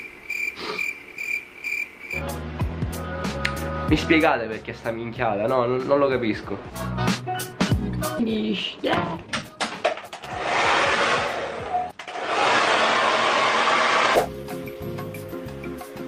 Mi spiegate perché sta minchiata? No, non, non lo capisco. Finish, yeah!